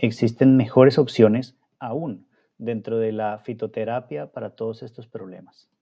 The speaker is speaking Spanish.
existen mejores opciones aún dentro de la fitoterapia para todos estos problemas.